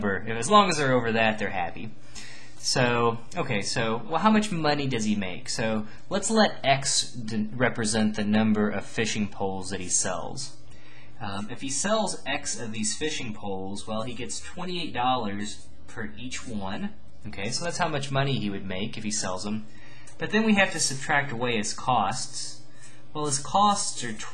number, if, as long as they're over that, they're happy. So, okay, so well, how much money does he make? So let's let X represent the number of fishing poles that he sells. Um, if he sells X of these fishing poles, well, he gets $28 per each one. Okay, so that's how much money he would make if he sells them. But then we have to subtract away his costs. Well, his costs are